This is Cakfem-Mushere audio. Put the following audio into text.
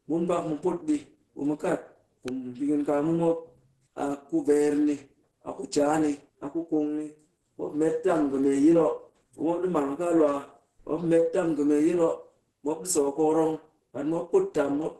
mun pak mu put ɗi, ɓe mu kat kum pikinkaam mu mop, a ku veer ni, a ku caa ni, a ku kung ni. Mop met tam a kɨ mee yil oh, ɓe mop ɗi mang a kaa lwaa. Mop met tam kɨ mee yil oh, mop ɗi so a kokorong. Kat mop put tam, mop